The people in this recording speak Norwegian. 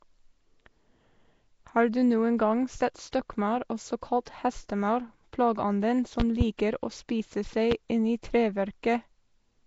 Har du noen gang sett stokkmaur, også kalt hestemaur, plageånden som liker å spise seg inn i treverket?